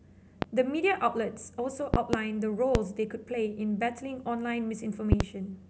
the media outlets also outlined the roles they could play in battling online misinformation